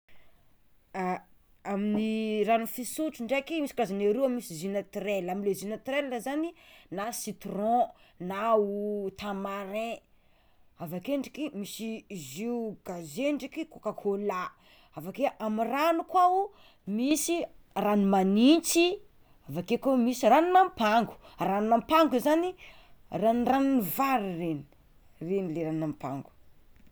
Amin'ny rano fisotro ndraiky misy karazany aroa misyy jus naturel amle jus naturel zany na citron na o tamarin, avakeo ndraiky misy jus gazeux ndraiky coca cola, amy ragno ndraiky misy ragno magnintsy, avakeo koa misy ranon'ampango ranon'ampango zany ranondranon'ny vary regny regny le ranon'ampango.